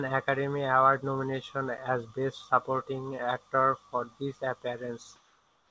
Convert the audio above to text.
Academy Award-nomination as Best Supporting Actor for this appearance.